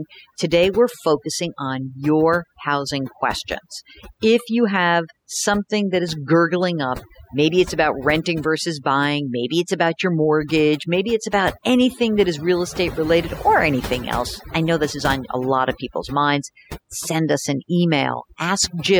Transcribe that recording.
Today, we're focusing on your housing questions. If you have something that is gurgling up, maybe it's about renting versus buying, maybe it's about your mortgage, maybe it's about anything that is real estate related or anything else. I know this is on a lot of people's minds send us an email. Ask